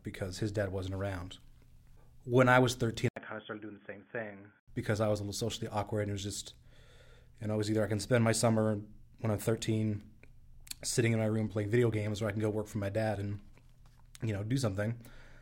because his dad wasn't around. When I was 13, I kind of started doing the same thing because I was a little socially awkward and it was just, you know, it was either I can spend my summer when I'm 13 sitting in my room playing video games or I can go work for my dad and, you know, do something.